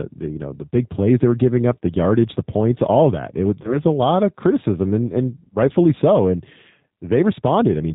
the, you know the big plays they were giving up, the yardage, the points, all that. It a lot of criticism, and and rightfully so. And they responded. I mean,